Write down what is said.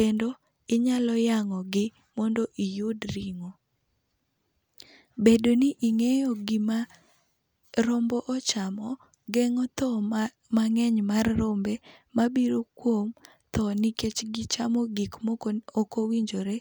kendo inyalo yang'ogi mondo iyud ring'o. Bedo ni ing'eyo gima rombo ochamo geng'o tho mang'eny mar rombe mabiro kuom tho nikech gichamo gik mokowinjore